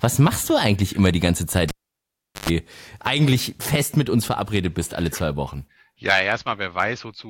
was machst du eigentlich immer die ganze Zeit, eigentlich fest mit uns verabredet bist alle zwei Wochen? Ja, erstmal, wer weiß, wozu